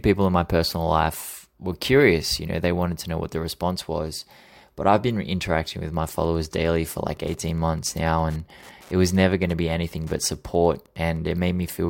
people in my personal life were curious, you know, they wanted to know what the response was but I've been interacting with my followers daily for like 18 months now, and it was never going to be anything but support. And it made me feel